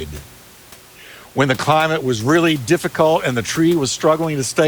when the climate was really difficult and the tree was struggling to stay